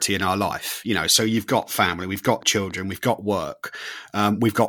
in our life you know so you've got family we've got children we've got work um, we've got